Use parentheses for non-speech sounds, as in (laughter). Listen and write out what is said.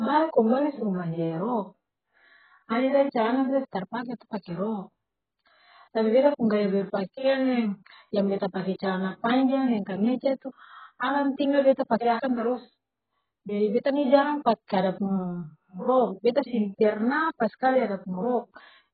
bale kombali su manjai rok ahi nya ta calana beta su tar pake, beta pake rok, tapi beta pung gaya ber pakeang yang yang-beta pake calana panjang deng kameja tu, akang tinggal beta pake akang tarus, jadi beta ni jarang pak ada pung rok, beta seng (noise) pernaaa paskali ada pung rok,